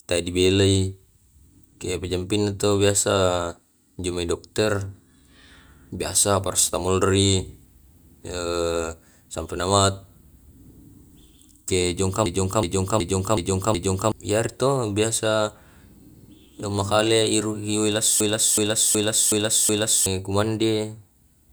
Itai di belei, kepejampinna to biasa jomai dokter biasa paracetamol ri, eh asam penamat, kejong kampong iyaretto biasa anu makale iru wai lassu. Mane ku mande,